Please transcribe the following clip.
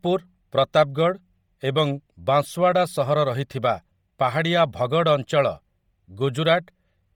ପ୍ରତାପ୍ଗଡ଼୍ ଏବଂ ବାଂସ୍ୱାଡ଼ା ସହର ରହିଥିବା ପାହାଡ଼ିଆ ଭଗଡ଼୍ ଅଞ୍ଚଳ ଗୁଜରାଟ